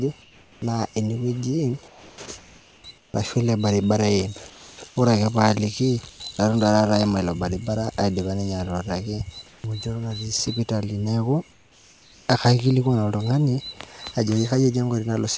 naa eneweji iim arashu ale irbaribara iim, ore ake paaliki eton taata aima ilo irbaribara aidipa ninye airoraki enchoto natii sipitali naaku ekaikilikwan oltungani ajoki kaji enkoitoi nalo